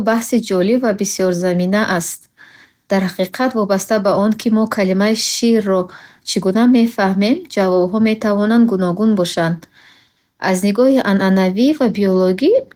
баҳси ҷолиб ва бисёрзамина ас. Дар ҳақиқат, вобаста ба он, ки мо калимаи "шир" -ро чӣ гуна мефаҳмем, ҷавобҳо метавонанд гуногун бошанд. Аз нигоҳи анъанавӣ ва биологӣ,